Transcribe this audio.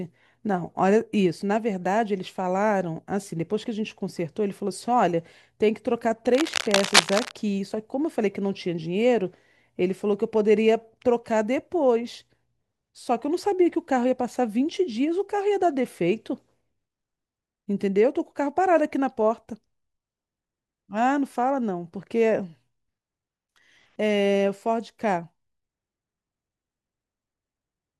não, olha isso. Na verdade, eles falaram assim, depois que a gente consertou, ele falou assim: olha, tem que trocar três peças aqui. Só que, como eu falei que não tinha dinheiro, ele falou que eu poderia trocar depois. Só que eu não sabia que o carro ia passar 20 dias, o carro ia dar defeito, entendeu? Eu tô com o carro parado aqui na porta. Ah, não fala não, porque é Ford K.